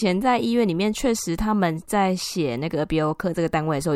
前在医院里面，确实他们在写那个耳鼻喉科这个单位的时候，